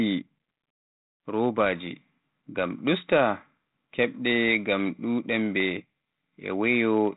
poti woppude ustude kaɓirɗe ngam duumaade e weeyo